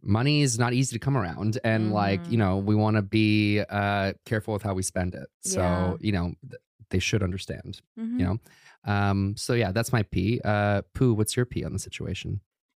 money is not easy to come around and mm-hmm. like you mm-hmm. know we want to be uh careful with how we spend it so yeah. you know th- they should understand mm-hmm. you know um so yeah that's my p uh poo what's your p on the situation